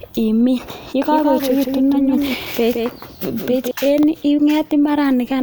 imin. Ye kagoechegitun anyun inget mbaranikano